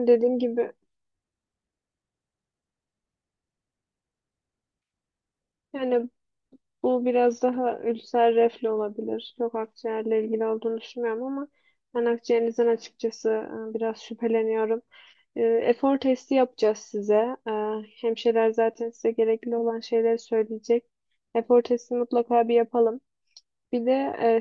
dediğim gibi yani bu biraz daha ülser reflü olabilir. Çok akciğerle ilgili olduğunu düşünmüyorum ama ben akciğerinizden açıkçası e, biraz şüpheleniyorum. E, efor testi yapacağız size. E, hemşireler zaten size gerekli olan şeyleri söyleyecek. Efor testi mutlaka bir yapalım. Bir de e,